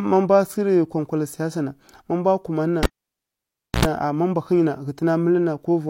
mbwa sǝghǝrǝ konkwala siyasa na, má mbwa kumanǝ na, ɗana, má mbwa hǝnyi na, ghǝtǝna mǝlǝn ko va